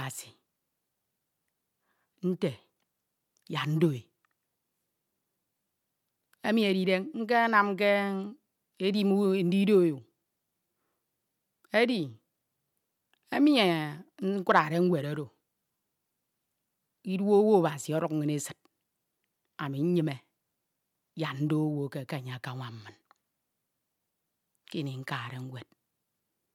Abasi nte yak ndo e emi edide mkenamke edim ndido e edi emi nkiwade nwed oro idu owu abasi oduk inn esid ami nnyin me yak ndo owu eke ke enye akanwam min ke ini nkade nwed